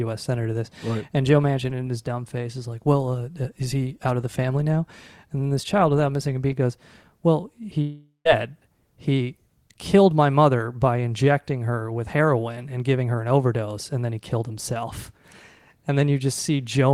U.S. senator this. Right. And Joe Manchin, in his dumb face, is like, "Well, uh, uh is he out of the family now?" And this child, without missing a beat, goes, "Well, he's dead. He killed my mother by injecting her with heroin and giving her an overdose, and then he killed himself. And then you just see Joe